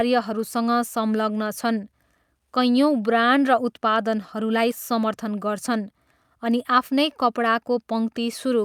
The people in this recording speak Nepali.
कार्यहरूसँग संलग्न छन्, कयौँ ब्रान्ड र उत्पादनहरूलाई समर्थन गर्छन् अनि आफ्नै कपडाको पङ्क्ति सुरु